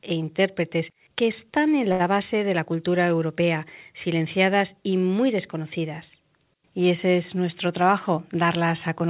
e intérpretes que están en la base de la cultura europea, silenciadas y muy desconocidas. Y ese es nuestro trabajo, darlas a